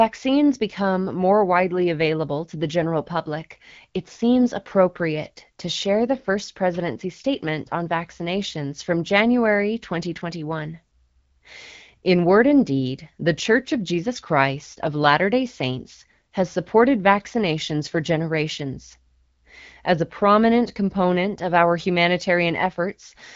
vaccines become more widely available to the general public, it seems appropriate to share the First Presidency Statement on Vaccinations from January 2021. In word and deed, The Church of Jesus Christ of Latter day Saints has supported vaccinations for generations. As a prominent component of our humanitarian efforts,